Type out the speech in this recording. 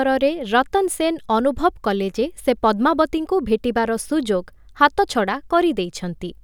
ରତନ୍‌ ସେନ୍ ଅନୁଭବ କଲେ ଯେ, ସେ ପଦ୍ମାବତୀଙ୍କୁ ଭେଟିବାର ସୁଯୋଗ ହାତଛଡ଼ା କରିଦେଇଛନ୍ତି